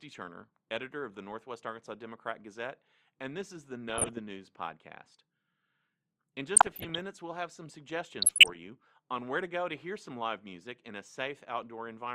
Turner, editor of the Northwest Arkansas Democrat Gazette, and this is the Know the News podcast. In just a few minutes, we'll have some suggestions for you on where to go to hear some live music in a safe outdoor environment.